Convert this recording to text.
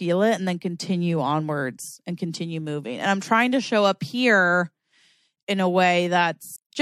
feel it and then continue onwards and continue moving. And I'm trying to show up here in a way that's